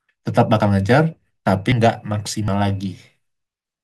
tetap bakal ngejar tapi nggak maksimal lagi